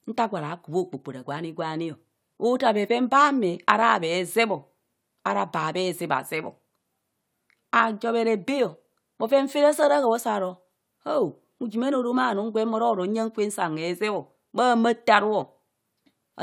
nta agwa ra bu bho kpokpora gwani gwani o otaa bheven bee ame ara bhe zeebho ara baa the zee abhzeebo ayobhere bee o bhoven faa re saa ro hao ujumene oro manum gwem oraro nyo kwem saa hazeebo bhama taa aru o,